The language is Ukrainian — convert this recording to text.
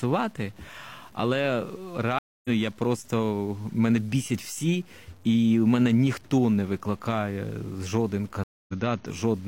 голосувати. Але е, реально я просто мене бісять всі, і в мене ніхто не викликає жоден кандидат,